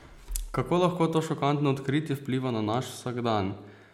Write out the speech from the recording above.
Kako lahko to šokantno odkritje vpliva na naš vsakdan?